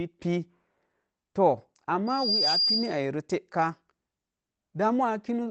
ii pii, ama wea a pinnu aire teeka,